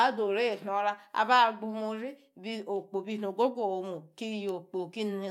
doru no̱ra abagbumuri. Okpo be nogogo omuya ki